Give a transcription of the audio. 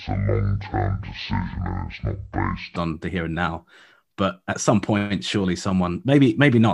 a long term decision and it's not based on the here and now, but at some point surely someone maybe maybe not